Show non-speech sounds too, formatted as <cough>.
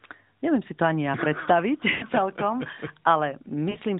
Neviem si to ani ja predstaviť <laughs> celkom, ale myslím